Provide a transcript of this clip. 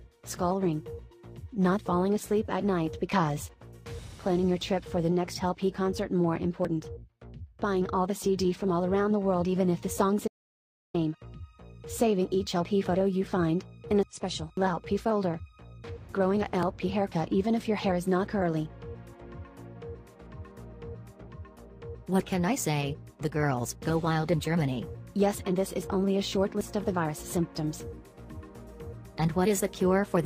skull ring, not falling asleep at night because planning your trip for the next LP concert more important. Buying all the CD from all around the world even if the songs same. Saving each LP photo you find, in a special LP folder. Growing a LP haircut even if your hair is not curly. What can I say? The girls go wild in Germany. Yes, and this is only a short list of the virus symptoms. And what is the cure for